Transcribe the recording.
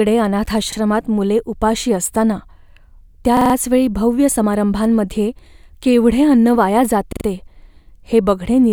अनाथाश्रमांत मुले उपाशी असताना त्याच वेळी भव्य समारंभांमध्ये केवढे अन्न वाया जाते हे बघणे